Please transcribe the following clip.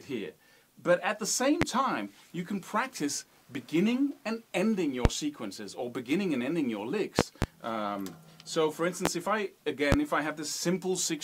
here. But at the same time, you can practice beginning and ending your sequences or beginning and ending your licks. Um, so for instance, if I, again, if I have this simple six